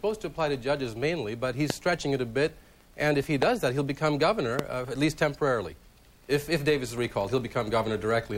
supposed to apply to judges mainly, but he's stretching it a bit. And if he does that, he'll become governor, uh, at least temporarily. If, if Davis is recalled, he'll become governor directly